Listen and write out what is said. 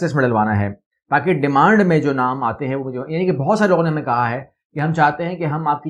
list में डलवाना है ताकि डिमांड में जो नाम आते हैं वो मुझे यानी कि बहुत सारे लोगों ने हमें कहा है कि हम चाहते हैं कि हम आपकी